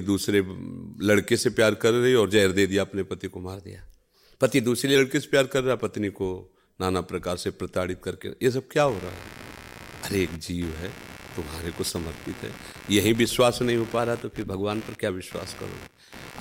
दूसरे लड़के से प्यार कर रही और जहर दे दिया अपने पति को मार दिया पति दूसरे लड़के से प्यार कर रहा पत्नी को नाना प्रकार से प्रताड़ित करके ये सब क्या हो रहा है अरे एक जीव है तुम्हारे को समर्पित है यही विश्वास नहीं हो पा रहा तो फिर भगवान पर क्या विश्वास करोगे